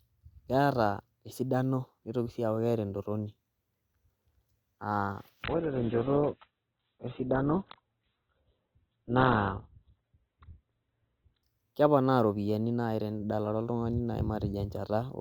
keeta esidano nitoki sii dii aaku keeta entoroni naa ore tenchoto esidano naa keponaa iropiyiani nayii teni dalare oltung'ani najii matejo enchata